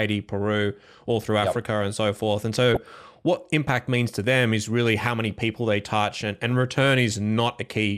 Haiti, Peru, all through Africa, and so forth. And so, what impact means to them is really how many people they touch, and, and return is not a key